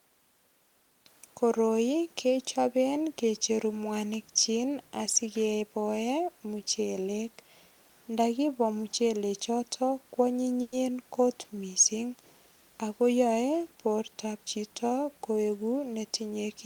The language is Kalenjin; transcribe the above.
Koroi kechoben kicheru mwanikyik asikeboen muchelek. Ndakibo muchelechoto kwanyinyen kot mising ago yoe bortab chito koegu netinye